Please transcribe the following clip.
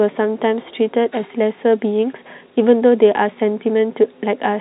sometimes treated as lesser beings even though they are like us